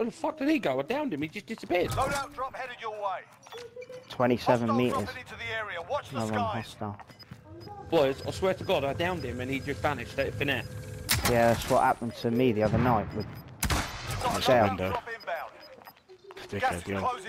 the fuck did he go? I downed him. He just disappeared. Loadout drop headed your way. 27 meters. Into the area. Watch Another Hostile. Boys, I swear to God, I downed him and he just vanished out of Yeah, that's what happened to me the other night with Sound. Gas closing